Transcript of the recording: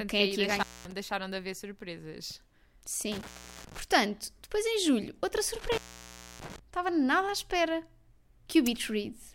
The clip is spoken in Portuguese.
Tanto quem que é que ia deixaram de haver surpresas. Sim. Portanto, depois em julho, outra Estava nada à espera que o Beach Read